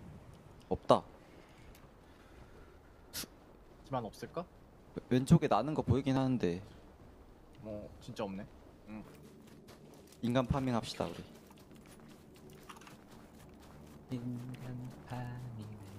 없다 지만 없을까? 왼쪽에 나는 거 보이긴 하는데 뭐 진짜 없네. 응. 인간 파밍 합시다 우리. 인간 파밍.